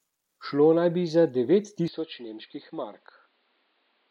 Šlo naj bi za devet tisoč nemških mark.